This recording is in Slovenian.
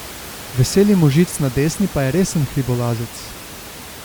Veseli možic na desni pa je resen hribolazec.